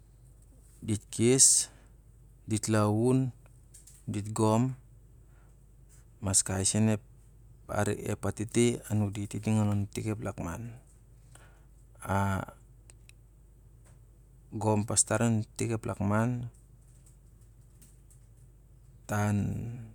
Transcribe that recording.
dit kes, dit laun, dit gom, mas kai sen ep atete anun dit i ting an lon i tik ep lakman. A gom pas far on itik ep lakman, ta an